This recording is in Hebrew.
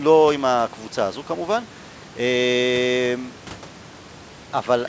לא עם הקבוצה הזו כמובן. אה, אבל